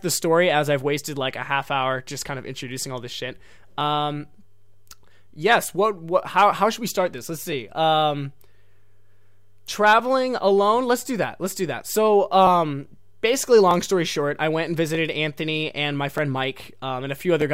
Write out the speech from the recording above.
the story as I've wasted like a half hour just kind of introducing all this shit. Um, yes, what, what how how should we start this? Let's see. Um, traveling alone. Let's do that. Let's do that. So, um, basically, long story short, I went and visited Anthony and my friend Mike um, and a few other